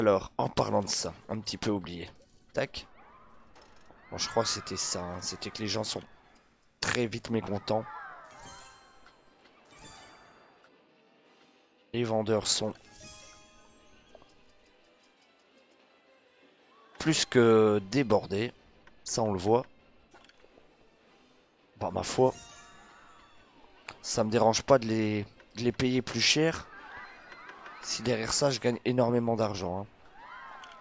Alors, en parlant de ça, un petit peu oublié. Tac je crois que c'était ça. Hein. C'était que les gens sont très vite mécontents. Les vendeurs sont plus que débordés. Ça, on le voit. Bah, ma foi. Ça me dérange pas de les, payer plus cher. Si derrière ça, je gagne énormément d'argent. Hein.